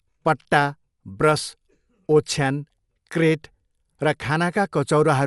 पट्टा, ब्रस, ओछ्यान, क्रेट, र खानाका कचौराहरू